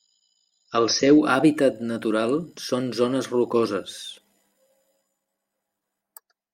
El seu hàbitat natural són zones rocoses.